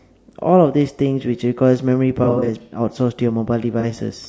all of these things which requires memory power has been outsourced to your mobile devices